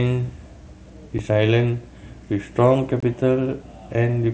resilient with strong capital and